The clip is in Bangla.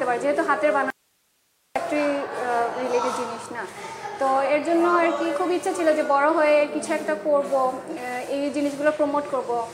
পারে যেহেতু হাতের বানানো ফ্যাক্টরি রিলেটেড জিনিস না তো এর জন্য আর কি খুব ইচ্ছা ছিল যে বড় হয়ে কিছু একটা করব এই জিনিসগুলো প্রমোট করব